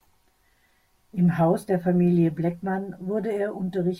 Im Haus der Familie Bleckmann wurde er unterrichtet